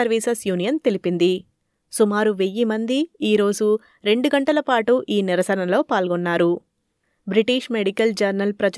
services union తెలిపింది సుమారు వెయ్యి మంది ఈరోజు రెండు గంటల పాటు ఈ నిరసనలో పాల్గొన్నారు బ్రిటిష్ మెడికల్ జర్నల్